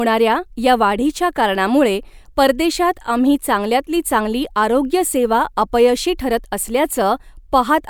होणाऱ्या या वाढीच्या कारणामुळे परदेशात आम्ही चांगल्यातली चांगली आरोग्य सेवा अपयशी ठरत असल्याचं पहात